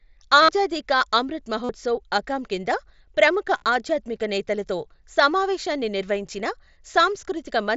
ఆజాదీకా అమృత్ మహోత్సవ్ అకాం కింద ప్రముఖ ఆధ్యాత్మిక నేతలతో సమావేశాన్ని నిర్వహించిన సాంస్కృతిక